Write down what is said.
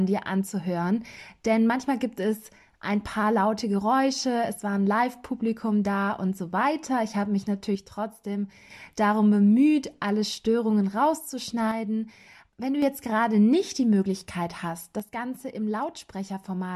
dir anzuhören, denn manchmal gibt es ein paar laute Geräusche, es war ein Live-Publikum da und so weiter. Ich habe mich natürlich trotzdem darum bemüht, alle Störungen rauszuschneiden. Wenn du jetzt gerade nicht die Möglichkeit hast, das Ganze im Lautsprecherformat